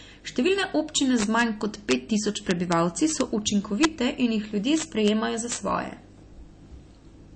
Številne občine z manj kot pet tisoč prebivalci so učinkovite in jih ljudje sprejemajo za svoje.